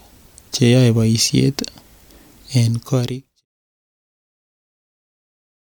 chr yoe boishet en korik che kigonoren